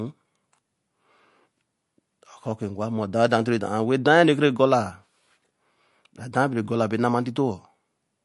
mmu wɔ mɔ̃, ngwa edāa enu rɛ ko rɛ̃ golaa, daa bere gola bee nama ntitoɔ